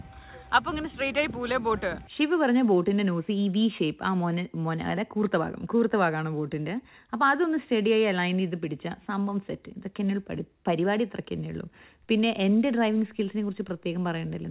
അപ്പൊ ഇങ്ങനെ സ്ട്രെയിറ്റ് ആയി പൂലേ ബോട്ട് ശിവ പറഞ്ഞ ബോട്ടിന്റെ നോസ് ഈ വി ഷേപ്പ് ആ മോനെ മോനെ അതായത് കൂർത്ത ഭാഗം കൂർത്ത ഭാഗമാണ് ബോട്ടിന്റെ അപ്പൊ അതൊന്ന് ആയി അലൈൻ ചെയ്ത് പിടിച്ച സംഭവം സെറ്റ് ഇതൊക്കെ തന്നെയുള്ള പഠി പരിപാടി തന്നെ തന്നെയുള്ളൂ പിന്നെ എൻ്റെ ഡ്രൈവിംഗ് സ്കിൽസിനെ കുറിച്ച് പ്രത്യേകം പറയണ്ടല്ലോ